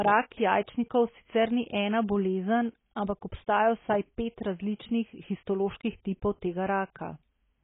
Rak jajčnikov sicer ni ena bolezen, ampak obstaja vsaj pet različnih histoloških tipov tega raka.